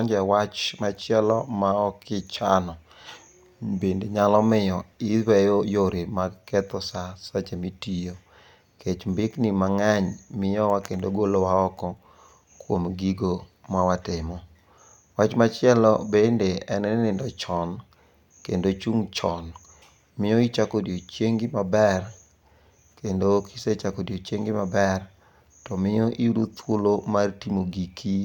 wach machielo ma okichano bende nyalo miyo iweyo yore mag ketho sa seche mitiyo. Nikech mbekni mang'eny miyowa kendo golowa oko kuom gigo mawatimo. Wach machielo bende en ni nindo chon kendo chung' chon miyo ichako odiochiengi maber. Kendo kisechako odiochiengi maber, to miyo iyudo thuolo mar timo giki